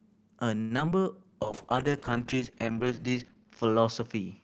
a number of other countries embrace this philosophy